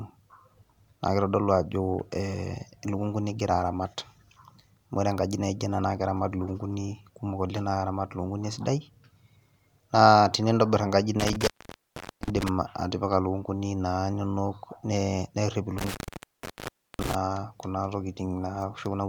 naa keitodolu ajo lukunkuni ingira aramat .amu ore enkaji naijo ena naa keramat lukunkuni kumok naa keramat lukunkuni esidai naa tinintobir enkaji atipika lukunkuni naa inonok nerip naa Kuna kuti